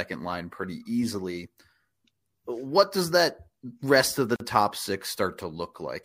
second line pretty easily. What does that rest of the top six start to look like